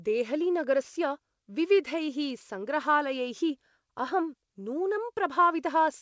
देहलीनगरस्य विविधैः सङ्ग्रहालयैः अहं नूनं प्रभावितः अस्मि।